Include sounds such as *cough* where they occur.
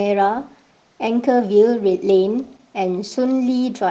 Merah Anchorvale *unintelligible* Lane and Soon Lee Drive